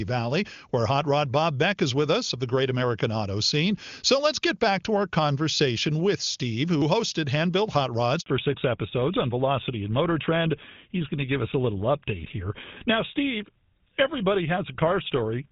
Valley, where Hot Rod Bob Beck is with us of the Great American Auto Scene. So let's get back to our conversation with Steve, who hosted Hand Built Hot Rods for six episodes on Velocity and Motor Trend. He's going to give us a little update here. Now, Steve, everybody has a car story.